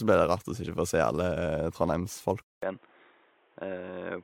så blir det rart å så ikke få se alle Trondheims-folka igjen